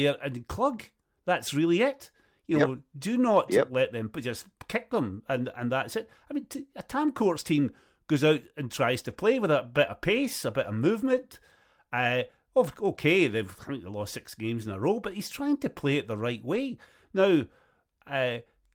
there and clug. That's really it. You yep. know, do not yep. let them but just kick them and, and that's it. I mean, t- a Tam Courts team goes out and tries to play with a bit of pace, a bit of movement. Uh, okay, they've I think they lost six games in a row, but he's trying to play it the right way. Now, uh,